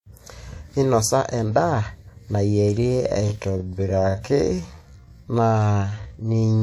inosa endaa nayiera aitobiraki na